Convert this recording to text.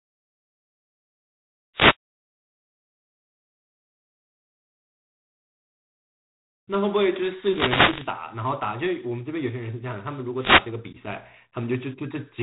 那会不会就是四个人就一直打，然后打？就我们这边有些人是这样的，他们如果打这个比赛，他们就就就这几